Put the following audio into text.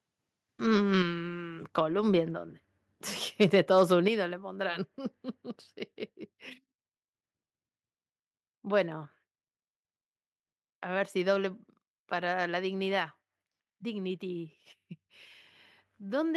Mm, Colombia, ¿en dónde? Sí, de Estados Unidos le pondrán. Sí. Bueno, a ver si doble para la dignidad. Dignity. ¿Dónde